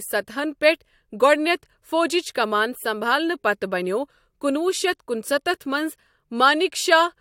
سطحن پٮ۪ٹھ گۄڈنٮ۪تھ فوجچہِ كمان سمبھالنہٕ پتہٕ بنیٛوو کُنوُہ شیتھ کنستتھ منٛز مانِک شاہ